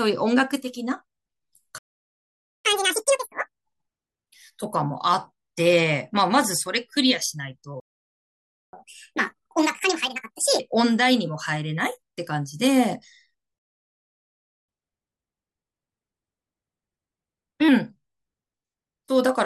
ういう音楽的な感じな筆記のテストとかもあって、まあ、まずそれクリアしないと、まあ、音楽科にも入れなかったし、音大にも入れないって感じで、うん。そう、だか